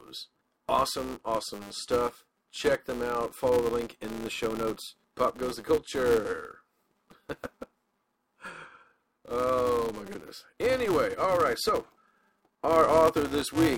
Awesome, awesome stuff. Check them out. Follow the link in the show notes. Pop goes the culture. Oh my goodness. Anyway, all right. So, our author this week